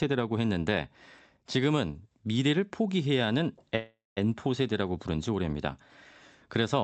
세대라고 했는데 지금은 미래를 포기해야 하는 N포 세대라고 부른 지 오래입니다. 그래서